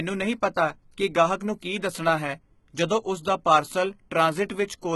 ਨਹੀਂ ਪਤਾ ਕਿ ਗਾਹਕ ਨੂੰ ਕੀ ਦੱਸਣਾ ਹੈ ਜਦੋਂ ਉਸਦਾ ਪਾਰਸਲ ਟ੍ਰਾਂਜ਼ਿਟ ਵਿੱਚ